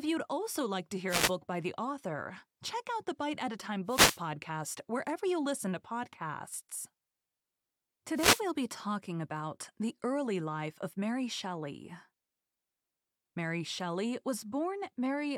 you'd also like to hear a book by the author, check out the Bite at a Time Books podcast wherever you listen to podcasts. Today we'll be talking about the early life of Mary Shelley. Mary Shelley was born Mary